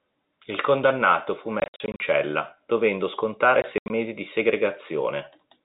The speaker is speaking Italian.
Il condannato fu messo in cella, dovendo scontare sei mesi di segregazione.